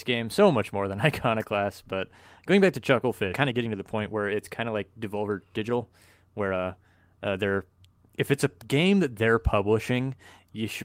game so much more than Iconoclast. But going back to Chucklefish, kind of getting to the point where it's kind of like Devolver Digital, where uh, uh, they're if it's a game that they're publishing, you should